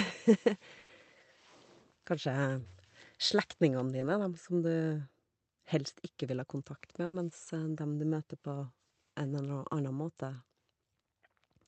Kanskje slektningene dine er dem som du helst ikke vil ha kontakt med, mens dem du møter på en nenra anna måte